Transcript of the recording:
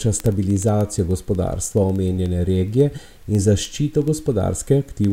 stabilizacijo gospodarstva omenjene regije in zaščito gospodarske